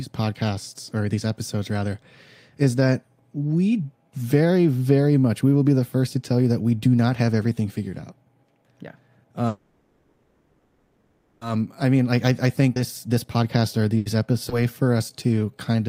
these podcasts or these episodes rather, is that we very very much we will be the first to tell you that we do not have everything figured out. Yeah. Um, I mean, like I I think this this podcast or these episodes way for us to kind